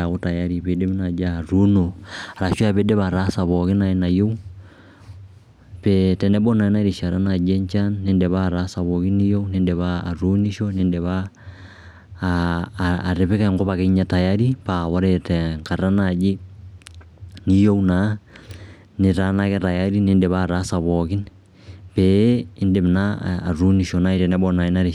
aaku tayari piidip nai atuuno arashu aa piidip nai atipika nai nayieu pee tenebau erishata enchan nin'dipa ataasa pookin niyieu nindipa atuunisho nin'dipa atipika akeninye enkop tiari paa ore tenkata ake nai neyie naa nin'dipa ataasa pookin pee indip naa atuunisho tenebau naa ina rishata